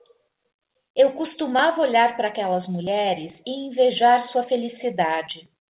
Eu costumava olhar para aquelas mulheres e invejar sua felicidade.